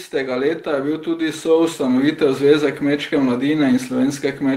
Istega leta je bil tudi soustanovitelj Zveze kmečke mladine in Slovenske